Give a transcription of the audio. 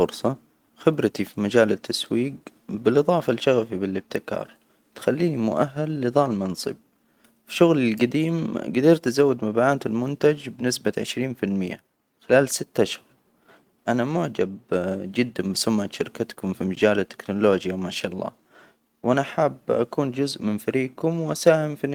الفرصة، خبرتي في مجال التسويق، بالإضافة لشغفي بالإبتكار، تخليني مؤهل لذا المنصب، شغلي الجديم قدرت أزود مبيعات المنتج بنسبة عشرين فى المئة خلال ست أشهر، أنا معجب جدا بسمعة شركتكم في مجال التكنولوجيا ما شاء الله، وأنا حاب أكون جزء من فريجكم وأساهم في